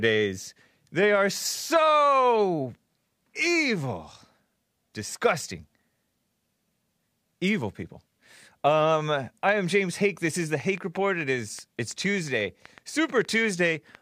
nowadays. They are so evil. Disgusting. Evil people. Um, I am James Hake. This is the Hake Report. It is it's Tuesday, Super Tuesday,